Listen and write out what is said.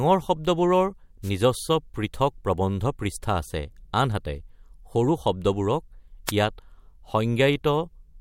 ডাঙৰ শব্দবোৰৰ নিজস্ব পৃথক প্ৰবন্ধ পৃষ্ঠা আছে, আনহাতে সৰু শব্দবোৰক ইয়াত সংজ্ঞায়িত/বৰ্ণনা